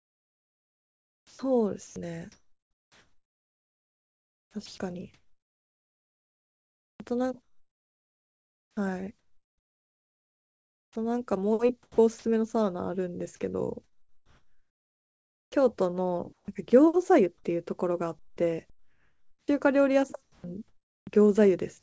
そうですね。確かに。あとなん、はい。あとなんかもう一個おすすめのサウナあるんですけど、京都のなんか餃子湯っていうところがあって、中華料理屋さん、餃子湯です。